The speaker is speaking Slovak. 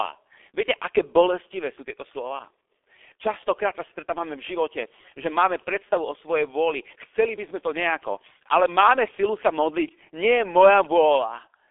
Viete, aké bolestivé sú tieto slova? Častokrát sa stretávame v živote, že máme predstavu o svojej vôli, chceli by sme to nejako, ale máme silu sa modliť. Nie je moja vôľa,